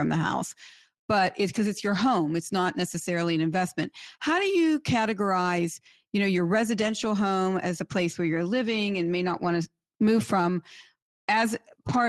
the house. But it's because it's your home. It's not necessarily an investment. How do you categorize, you know, your residential home as a place where you're living and may not want to move from as part